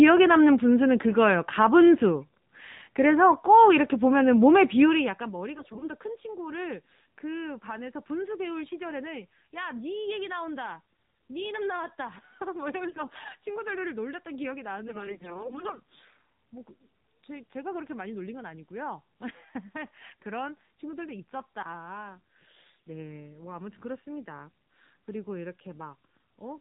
기억에 남는 분수는 그거예요. 가분수. 그래서 꼭 이렇게 보면은 몸의 비율이 약간 머리가 조금 더 큰 친구를 그 반에서 분수 배울 시절에는 야, 네 얘기 나온다. 네 이름 나왔다. 뭐 이러면서 친구들을 놀렸던 기억이 나는데 말이죠. 물론 뭐 그 제, 제가 그렇게 많이 놀린 건 아니고요. 그런 친구들도 있었다. 네, 뭐 아무튼 그렇습니다. 그리고 이렇게 막, 어,